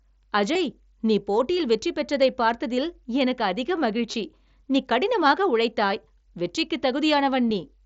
அஜய், நீ போட்டியில் வெற்றி பெற்றதைப் பார்த்ததில் எனக்கு அதிக மகிழ்ச்சி. நீ கடினமாக உழைத்தாய், வெற்றிக்குத் தகுதியானவன் நீ.